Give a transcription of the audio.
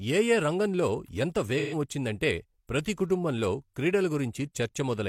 ఎఏ రంగంలో ఎంత వేగం వచ్చిందంటే ప్రతి కుటుంబంలో క్రీడల గురించి చర్చ మొదలైంది.